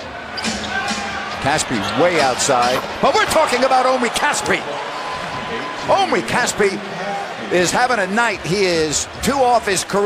Casspi way outside, but we're talking about Omri Casspi. Omri Casspi is having a night. He is two off his career